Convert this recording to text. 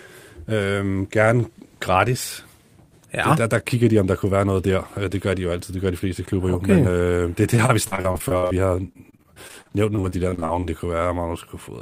Øh, gerne gratis. Ja. Der, der, der kigger de, om der kunne være noget der. Øh, det gør de jo altid. Det gør de fleste klubber okay. jo. Men øh, det, det har vi snakket om før, vi har nævnt nogle af de der navne, det kunne være Magnus Kofod